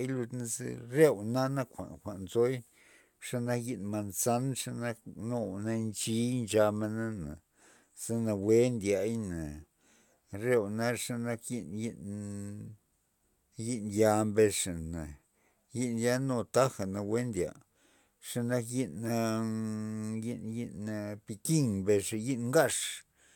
lud naze re jwa'na nak jwa'n nzoy xenak yi'n manzan xanak nu jwa'na nchi nchamena na ze nawue ndieyna re jwa'na xenak yi'n- yi'n yi'n ya' mbesxa yi'n ya nu taja nawue ndya xenak yi'a amm- yi'n- yi'n a yi'n pikin mbesxa yi'n ngax